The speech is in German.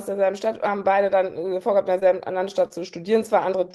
derselben Stadt, haben beide dann äh, vorgehabt, in derselben anderen Stadt zu studieren. Zwar andere